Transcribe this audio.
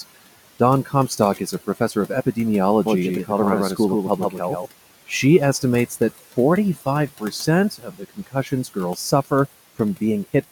Dawn Comstock is a professor of epidemiology at the Colorado School of Public Health. She estimates that 45% of the concussions girls suffer from being hit